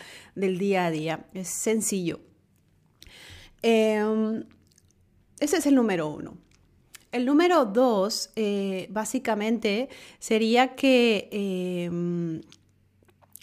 del día a día. Es sencillo. Em, ese es el número uno. El número dos, eh, básicamente, sería que em,